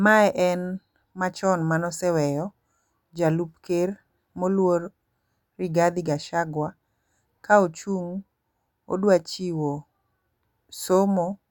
Me en machon maneoseweyo jalup ker moluor Rigadhi Gachagua ka ochung' odwachiwo somo